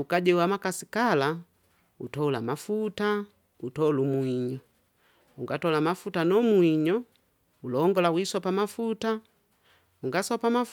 wugajewa magasi gala, wutola mafuta, wutolu mwinyo, ungatola mafuta nu mwinyo, wulongola wisopa mafuta, wungasopa